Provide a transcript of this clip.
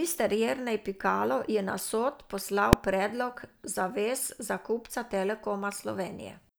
Minister Jernej Pikalo je na Sod poslal predlog zavez za kupca Telekoma Slovenije.